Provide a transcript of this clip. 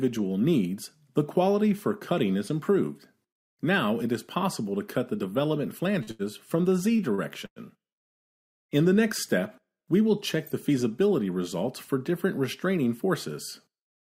individual needs, the quality for cutting is improved. Now it is possible to cut the development flanges from the Z direction. In the next step, we will check the feasibility results for different restraining forces.